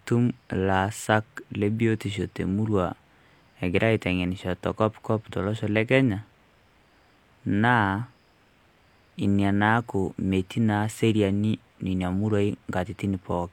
llaasak le biotisho te murrrua egira aiteng'enisho te kopkop tolosho le Kenya, naa enia naaku metii na seriani nenia murrua nkatitin pooki.